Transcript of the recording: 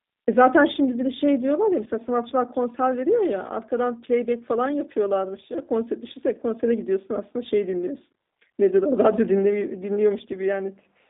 E zaten şimdi bir de şey diyorlar ya mesela sanatçılar konser veriyor ya arkadan playback falan yapıyorlarmış ya. Konser düşünsene konsere gidiyorsun aslında şey dinliyorsun. Nedir o radyo dinle, dinliyormuş gibi yani.